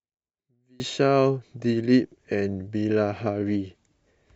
Vishal Dilip and Bilahari